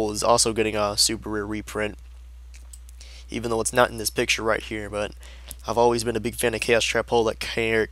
is also getting a super rare reprint, even though it's not in this picture right here. But I've always been a big fan of Chaos Trap Hole. That